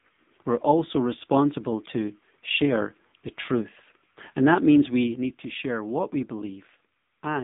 we're also responsible to share the truth. And that means we need to share what we believe and